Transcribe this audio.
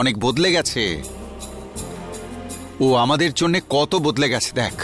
অনেক বদলে গেছে ও আমাদের জন্য কত বদলে গেছে দেখ